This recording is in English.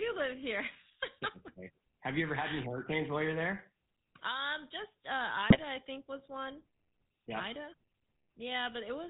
do live here. Have you ever had any hurricanes while you're there? Um, just uh, Ida, I think was one. Yeah. Ida. Yeah, but it